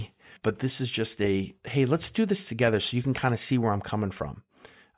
but this is just a, hey, let's do this together so you can kind of see where I'm coming from.